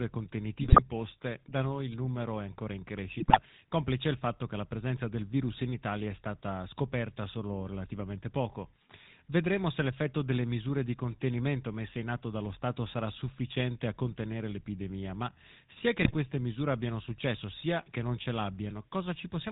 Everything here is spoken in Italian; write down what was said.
contenitive imposte, da noi il numero è ancora in crescita, complice il fatto che la presenza del virus in Italia è stata scoperta solo relativamente poco. Vedremo se l'effetto delle misure di contenimento messe in atto dallo Stato sarà sufficiente a contenere l'epidemia, ma sia che queste misure abbiano successo, sia che non ce l'abbiano, cosa ci possiamo